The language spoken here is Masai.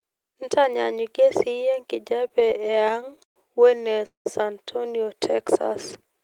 ntanyanyukie siye enkijape iang wene san antonio texas